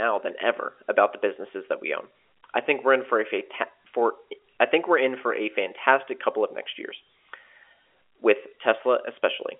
now than ever about the businesses that we own. I think we're in for a for I think we're in for a fantastic couple of next years with Tesla especially.